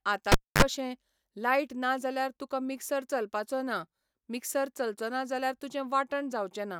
आतांचें कशें, लायट ना जाल्यार तुका मिक्सर चलपाचो ना, मिक्सर चलचो ना जाल्यार तुजें वांटण जावंचें ना.